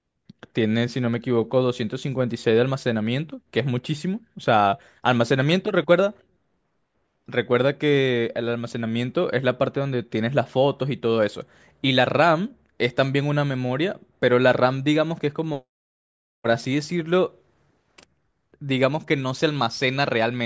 tiene, si no me equivoco, 256 de almacenamiento, que es muchísimo. O sea, almacenamiento, recuerda, Recuerda que el almacenamiento es la parte donde tienes las fotos y todo eso. Y la RAM es también una memoria, pero la RAM digamos que es como, por así decirlo, digamos que no se almacena realmente.